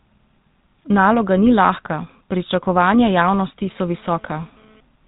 Naloga ni lahka, pričakovanja javnosti so visoka.